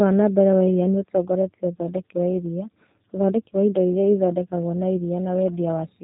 wa na mbere wa iria nĩũtongoretie ũthondeki wa iria, ũthondeki wa indo irĩa ithondekagwo na iria na wendia wacio.